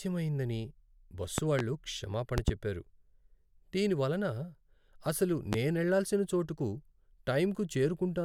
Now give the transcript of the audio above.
అయ్యిందని బస్సు వాళ్ళు క్షమాపణ చెప్పారు. దీని వలన అసలు నేనెళ్ళాల్సిన చోటుకు టైంకు చేరుకుంటానో